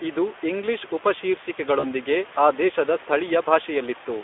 ಇದು ಇಂಗ್ಲಿಷ್ ಉಪಶೀರ್ಷಿಕೆಗಳೊಂದಿಗೆ ಆ ದೇಶದ ಸ್ಥಳೀಯ ಭಾಷೆಯಲ್ಲಿತ್ತು.